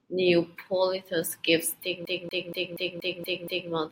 Neoptolemus gave Deidamia